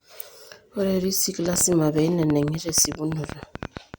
Ore risik lasima peineneng'i tesipunoto.